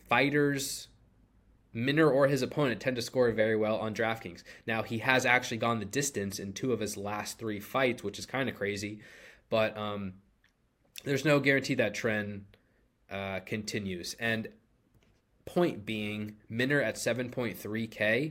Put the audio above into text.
fighters, Minner or his opponent tend to score very well on DraftKings. Now he has actually gone the distance in two of his last three fights, which is kind of crazy, but um, there's no guarantee that trend uh, continues. And Point being, Minner at 7.3K,